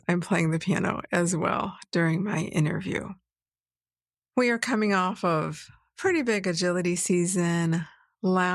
I'm playing the piano as well during my interview. We are coming off of pretty big agility season. Last